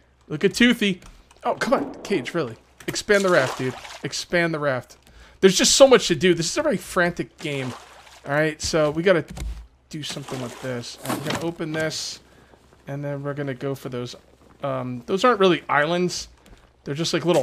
Look at Toothy. Oh, come on, Kage, really. Expand the raft, dude. Expand the raft. There's just so much to do. This is a very frantic game. All right, so we got to do something with this. I'm going to open this. And then we're going to go for those. Um, those aren't really islands. They're just like little